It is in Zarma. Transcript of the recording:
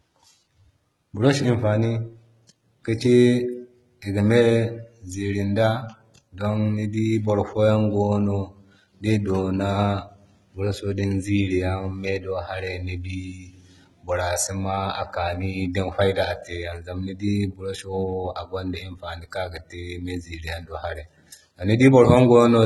Burosh imfani ki ci iga me ziirin da. Don ni di boro fo yan gono kan dona burosho din ziiriyaŋ me do hara bora sima a kani din fayda a te yaŋ. zama ni di burosho din a gwanda imfani kan aga te me ziriyan do hara. Zama ni di boro foyan gono